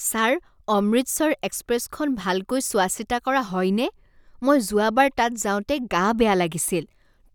Sir Amritsar এক্সপ্ৰেছখন ভালকৈ চোৱা চিতা কৰা হয়নে? মই যোৱাবাৰ তাত যাওঁতে গা বেয়া লাগিছিল।